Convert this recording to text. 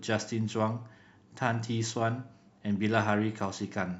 Justin Zhuang Tan Tee Suan and Bilahari Kausikan